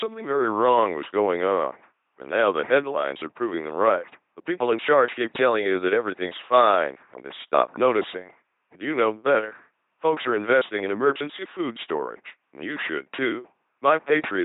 something very wrong was going on, and now the headlines are proving them right. The people in charge keep telling you that everything's fine and to stop noticing, but you know better. Folks are investing in emergency food storage, and you should too. My Patriot